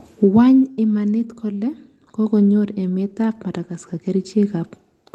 Wany imanit kole kokonyor emet ab Madagascar kerichek ab